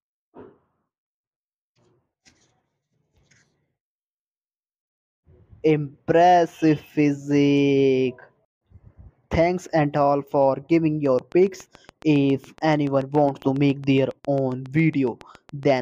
impressive physique thanks Antol for giving your pics if anyone wants to make their own video then